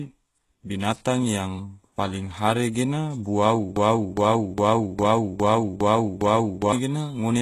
binatang yang palling hare gena, buau, gena ngone